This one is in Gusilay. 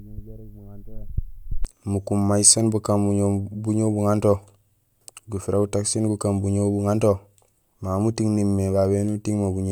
buñowi bérég buŋantowé, mukuum may sén mukaan buñoow buŋanto, gufira gutak sén gukaan buñoow buŋanto. Mamé muting nimimé babé éni uting mo buñowi